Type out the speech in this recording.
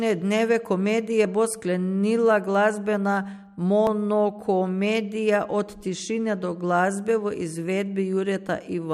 Dneve komedije bo sklenila glasbena monokomedija Od tišine do glasbe v izvedbi Jureta